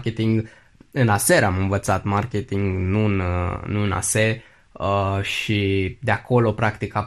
marketing. În ASER am învățat marketing, nu în, nu în ASE. Uh, și de acolo practic a